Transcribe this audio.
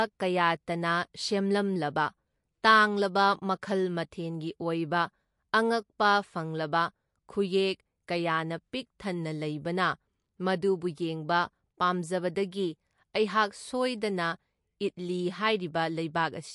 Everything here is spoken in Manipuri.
ꯀꯌꯥꯇꯅ ꯁꯦꯝꯂꯝꯂꯕ ꯇꯥꯡꯂꯕ ꯃꯈꯜ ꯃꯊꯦꯟꯒꯤ ꯑꯣꯏꯕ ꯑꯉꯛꯄ ꯐꯪꯂꯕ ꯈꯨꯌꯦꯛ ꯀꯌꯥꯅ ꯄꯤꯛ ꯊꯟꯅ ꯂꯩꯕꯅ ꯃꯗꯨꯕꯨ ꯌꯦꯡꯕ ꯄꯥꯝꯖꯕꯗꯒꯤ ꯑꯩꯍꯥꯛ ꯁꯣꯏꯗꯅ ꯏꯠꯂꯤ ꯍꯥꯏꯔꯤꯕ ꯂꯩꯕꯥꯛ ꯑꯁꯤ